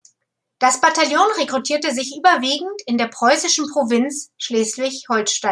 Das Bataillon rekrutierte sich überwiegend in der preußischen Provinz Schleswig-Holstein.